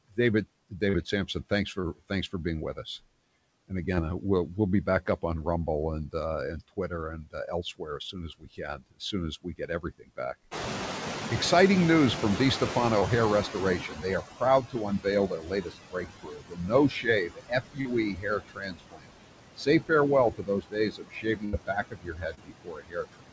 David David Sampson, thanks for thanks for being with us. And again, uh, we'll we'll be back up on Rumble and uh, and Twitter and uh, elsewhere as soon as we can, as soon as we get everything back. Exciting news from DiStefano Hair Restoration. They are proud to unveil their latest breakthrough, the No Shave FUE hair transplant. Say farewell to those days of shaving the back of your head before a hair transplant.